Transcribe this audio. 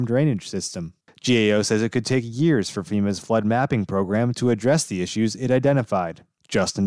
drainage system. GAO says it could take years for FEMA's flood mapping program to address the issues it identified. Justin